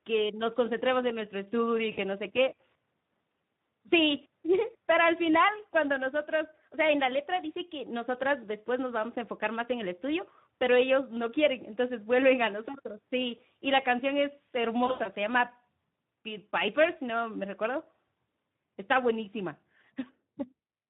que nos concentremos en nuestro estudio y que no sé qué. Sí, pero al final, cuando nosotras, o sea, en la letra dice que nosotras después nos vamos a enfocar más en el estudio, pero ellos no quieren, entonces vuelven a nosotros, sí. Y la canción es hermosa, se llama Pied Piper, si no me recuerdo. Está buenísima.